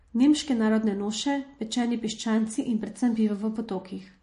Nemške narodne noše, pečeni piščanci in predvsem pivo v potokih.